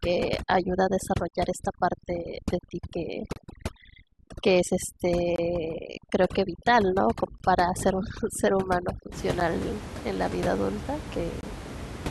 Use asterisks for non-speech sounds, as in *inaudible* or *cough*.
que ayuda a desarrollar esta parte de ti que, que es este, creo que vital, ¿no? Como para ser un *laughs* ser humano funcional en la vida adulta, que,